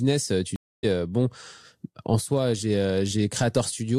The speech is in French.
business, tu bon, en soi, euh, j'ai Creator Studio.